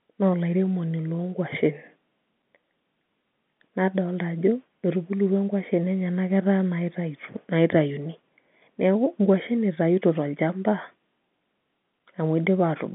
naa olairemoni loomkuashen, nadolta ajo etubulutua nkuashen enyenak etaa inatayuni neeku nkuashen itayuto tolchamba amu idipa aatubulu